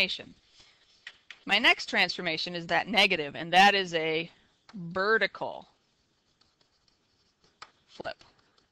My next transformation is that negative, and that is a vertical flip.